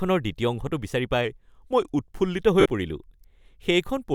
দ্বিতীয় অংশটো বিচাৰি পাই মই উৎফুল্লিত হৈ পৰিলোঁ। সেইখন